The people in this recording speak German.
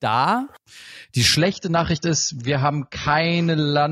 da. Die schlechte Nachricht ist, wir haben keine